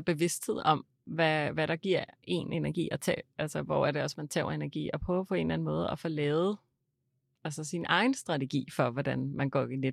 bevidsthed om, hvad, hvad der giver en energi, at tage, altså hvor er det også, man tager energi, og prøve på en eller anden måde at få lavet altså sin egen strategi for, hvordan man går i